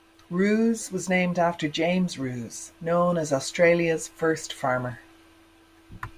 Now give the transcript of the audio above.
Ruse was named after James Ruse, known as Australia's first farmer.